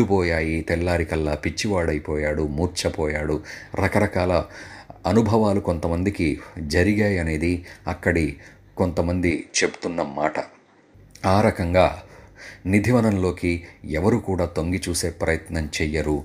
పోయాయి తెల్లారికల్లా పిచ్చివాడైపోయాడు మూర్చపోయాడు రకరకాల అనుభవాలు కొంతమందికి జరిగాయి అనేది అక్కడి కొంతమంది చెప్తున్న మాట ఆ రకంగా నిధివనంలోకి ఎవరు కూడా తొంగి చూసే ప్రయత్నం చెయ్యరు